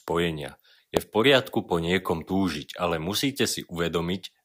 spojenia. Je v poriadku po niekom túžiť, ale musíte si uvedomiť,